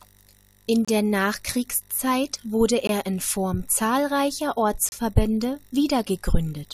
In der Nachkriegszeit wurde er in Form zahlreicher Ortsverbände wiedergegründet.